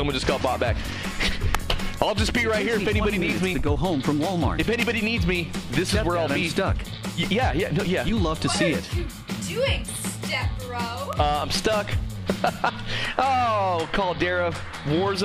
Someone just got bought back. I'll just be right here if anybody needs me. To go home from Walmart. If anybody needs me, this Step is where I'll be. I'm stuck. Y yeah, yeah, no, yeah. You love to what see it. What are you doing, Step Bro? Uh, I'm stuck. oh, Caldera, Warzone.